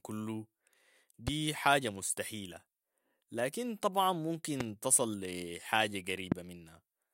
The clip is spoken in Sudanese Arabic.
كلو دي حاجة مستحيلة، لكن طبعا ممكن تصل لحاجة قريبة منها